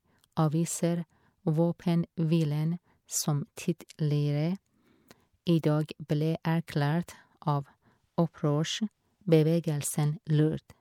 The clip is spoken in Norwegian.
avviser våpenhvilen som tidligere i dag ble erklært av opprørsbevegelsen LURD.